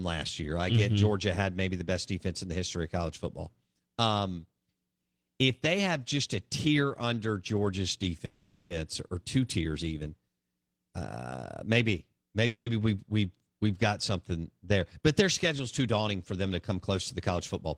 last year, I get mm-hmm. Georgia had maybe the best defense in the history of college football. Um, if they have just a tier under Georgia's defense or two tiers even, uh, maybe maybe we we we've got something there. But their schedule's too daunting for them to come close to the college football